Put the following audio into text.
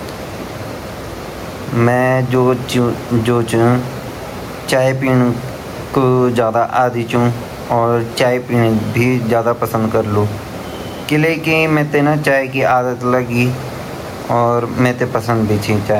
वन ता मेते कॉफ़ी भी पसंद ची अर चाय भी पसंद ची पर मि भारतीय ची ता भारतीय वॉन्ड वे से मेते गुण आया छिन की मेते चाय भोत पसंद ची क्युकी वेमा हमा भारतो भोत टास्ते ए